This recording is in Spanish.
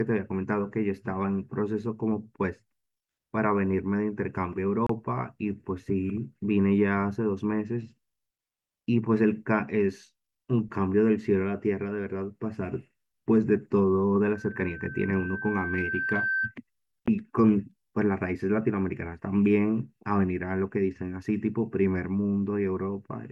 te había comentado que yo estaba en proceso como pues para venirme de intercambio a Europa y pues sí, vine ya hace dos meses Y pues el ca es un cambio del cielo a la tierra, de verdad, pasar pues de todo, de la cercanía que tiene uno con América y con pues las raíces latinoamericanas también, a venir a lo que dicen así, tipo primer mundo y Europa,